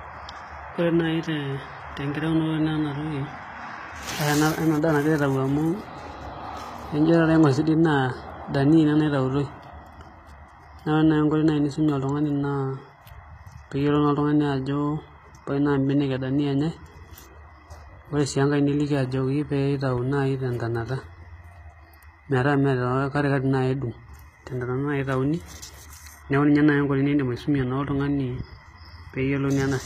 Ore nai tenkitaunoto naa ena toki ena daa nagirai aitau amu enijo aing'orr esidai naa dania ina naitautoi naa ore naai enkoitoi nisumie oltung'ani naa pee eyiolou naa oltung'ani ajo ebaiki naa mbenek edania enyai ore sii enkae niliki ajoki pee itauni naai tentanata metaa mee te katikati naai edung' , tentanata naai itauni neeku ina naa enkoitoi niidim aisumie naa oltung'ani pee eyiolou ena